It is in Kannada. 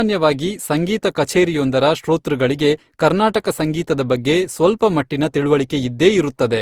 ಸಾಮಾನ್ಯವಾಗಿ ಸಂಗೀತ ಕಛೇರಿಯೊಂದರ ಶ್ರೋತೃಗಳಿಗೆ ಕರ್ನಾಟಕ ಸಂಗೀತದ ಬಗ್ಗೆ ಸ್ವಲ್ಪಮಟ್ಟಿನ ತಿಳಿವಳಿಕೆಯಿದ್ದೇ ಇರುತ್ತದೆ.